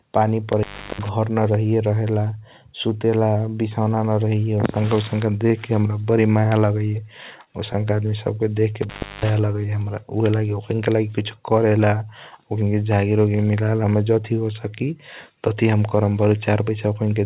। पनि घर न रहैया रहेला सुतेला बिसाओन न रहिया आउसनक आउनसक देखा के हाम्रा बारी माय लागैया आउंसका आदमी सब देखा के दया लागैया । हाम्रा ऊहएलगी ओकैनके लागि किसियों करेला ओकैनके जागीर ओगीर मिलेला हाम्रा जयथी होय सकी तथी हम कर्म बरु चार पैसा ओकैनके